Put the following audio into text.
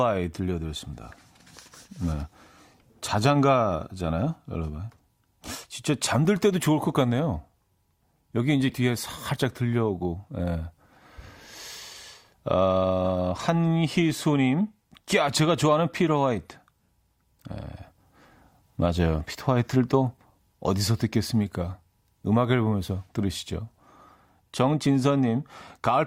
들려드렸습니다. 네. 자장가잖아요, 여러분. 진짜 잠들 때도 좋을 것 같네요. 여기 이제 뒤에 살짝 들려오고, 예. 아, 한희수님, 야, 제가 좋아하는 피터 화이트. 예. 맞아요. 피터 화이트를 또 어디서 듣겠습니까? 음악을 보면서 들으시죠. 정진서님, 가을피